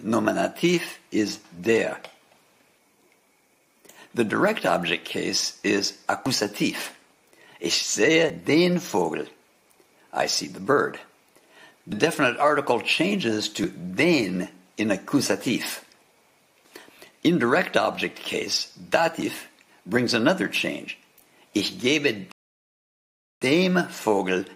nominativ is der. The direct object case is Akkusativ. Ich sehe den Vogel. I see the bird. The definite article changes to den in Akkusativ. Indirect object case, dativ, brings another change. Ich gebe dem Vogel